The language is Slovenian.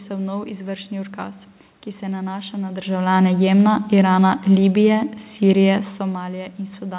nov izvršni ukaz, ki se nanaša na državljane Jemna, Irana, Libije, Sirije, Somalije in